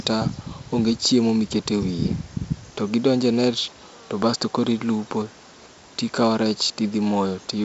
kata onge chiemo mikete wiye. To gidonje net, to basto korilupo, tikawo rech tidhi moyo tiyudo